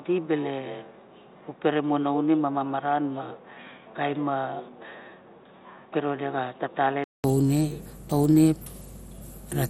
bele mo upere me mamaran ma kaim a piro de ka talien di one ra